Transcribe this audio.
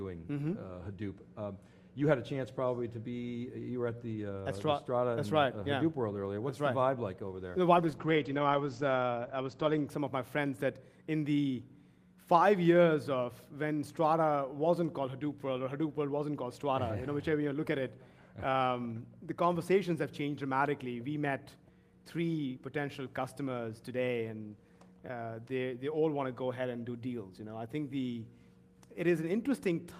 doing mm-hmm. uh, Hadoop. Um, you had a chance probably to be, you were at the, uh, Estra- the Strata That's and, right, uh, yeah. Hadoop World earlier. What's That's the vibe like over there? The vibe is great. You know, I was, uh, I was telling some of my friends that in the five years of when Strata wasn't called Hadoop World or Hadoop World wasn't called Strata, you know, whichever you look at it, um, the conversations have changed dramatically. We met three potential customers today, and uh, they, they all want to go ahead and do deals. You know, I think the, it is an interesting